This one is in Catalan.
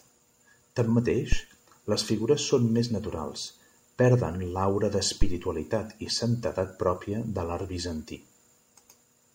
Tanmateix, les figures són més naturals, perden l'aura d'espiritualitat i santedat pròpia de l'art bizantí.